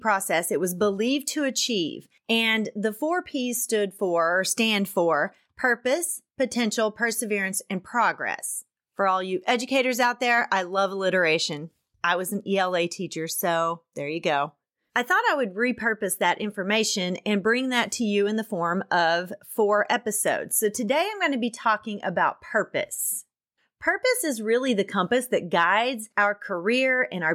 process. It was believed to achieve. And the 4 P's stood for or stand for purpose, potential, perseverance, and progress. For all you educators out there, I love alliteration. I was an ELA teacher, so there you go. I thought I would repurpose that information and bring that to you in the form of four episodes. So today I'm going to be talking about purpose. Purpose is really the compass that guides our career and our